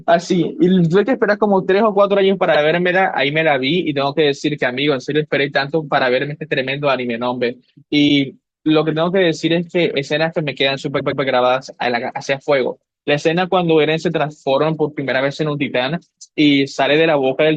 Así, y tuve que esperar como tres o cuatro años para vérmela, ahí me la vi y tengo que decir que, amigo, en serio esperé tanto para verme este tremendo anime, no, hombre. Y lo que tengo que decir es que escenas que me quedan súper grabadas a la- hacia fuego. La escena cuando Eren se transforma por primera vez en un titán y sale de la boca del